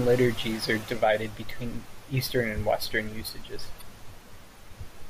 liturgies are divided between Eastern and Western usages.